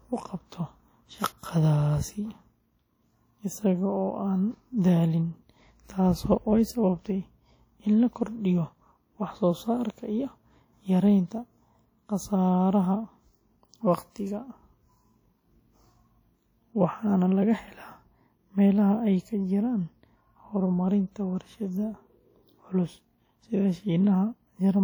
u qabto shaqadaas isaga oo aan daalin, taas oo sababtay in la kordhiyo wax soo saarka iyo yareynta khasaaraha waqtiga, waxaana laga helaa meelaha ay ka jiraan horumarinta warshadaha culus sida Shiinaha,